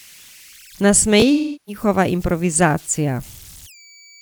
Nasmeji njihova improvizacija.